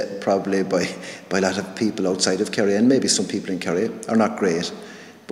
probably by, by a lot of people outside of Kerry and maybe some people in Kerry are not great.